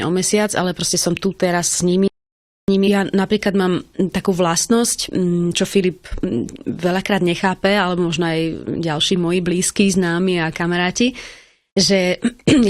o mesiac, ale proste som tu teraz s nimi, nimi ja napríklad mám takú vlastnosť, čo Filip veľakrát nechápe, alebo možno aj ďalší moji blízky, známi a kamaráti, že